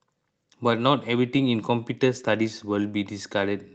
but not everything in computer studies will be discarded